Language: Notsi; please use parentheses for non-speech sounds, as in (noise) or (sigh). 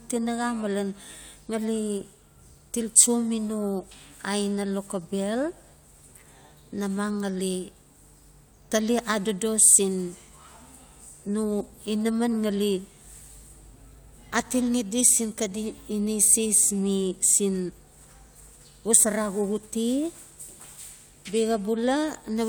tinaxa malen ngali tiltso mi no aina lokobel. Namang ngali tali adodo siin no inaman ngali atingi siin xadi ineses mi siin xosara xuxute. (noise) Biaxa bula nawe